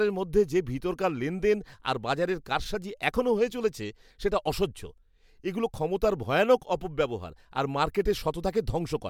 মধ্যে যে ভিতরকার লেনদেন আর বাজারের কারসাজি এখনও হয়ে চলেছে, সেটা অসহ্য। এগুলো ক্ষমতার ভয়ানক অপব্যবহার, আর মার্কেটের সততাকে ধ্বংস